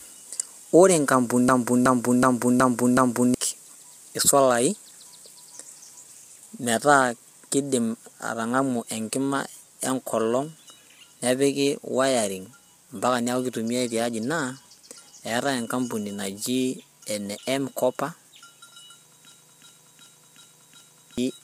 Ore nkampunini isolai metaa keidim atangamu enkima enkolong nipik wiring mpaka neeku keitumiyai tiaji naa etae enkampuni naji ene empkopa